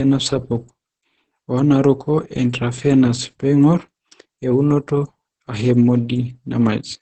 esiana sapuk oonaaruko eintravenous peing'or eunoto ehemodynamice.